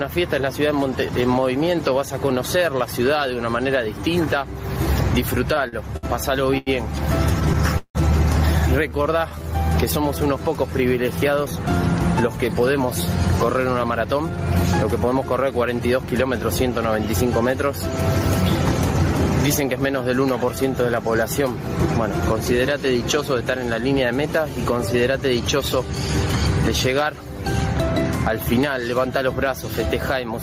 fiesta, es la ciudad en, movimiento, vas a conocer la ciudad de una manera distinta, disfrútalo, pasalo bien. Recordá que somos unos pocos privilegiados los que podemos correr una maratón lo que podemos correr 42 kilómetros, 195 metros. Dicen que es menos del 1% de la población. Bueno, considerate dichoso de estar en la línea de meta y considerate dichoso de llegar al final. Levanta los brazos, festeja,